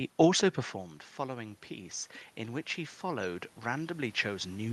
also performed "Following Piece", in which he followed randomly chosen New